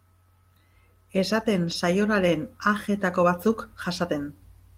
Esaten zaionaren ajeetako batzuk jasaten.